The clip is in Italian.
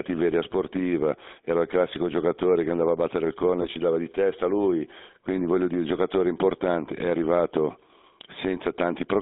cattiveria sportiva, era il classico giocatore che andava a battere il corner e ci dava di testa lui, quindi voglio dire giocatore importante, è arrivato senza tanti